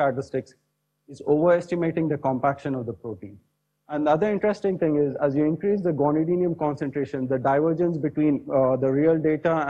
statistics, is overestimating the compaction of the protein. Another interesting thing is, as you increase the guanidinium concentration, the divergence between uh, the real data